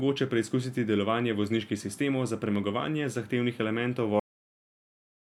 mogoče preizkusiti delovanje vozniških sistemov za premagovanje zahtevnih elementov